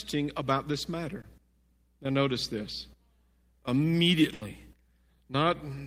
about this matter? Now notice this. Immediately, not,